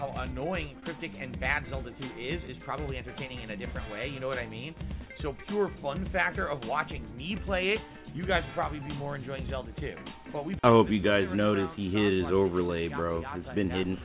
how annoying, cryptic, and bad Zelda 2 is, is probably entertaining in a different way, you know what I mean? So pure fun factor of watching me play it you guys would probably be more enjoying Zelda 2. But we I hope you guys notice he hid his overlay, bro. It's been hidden for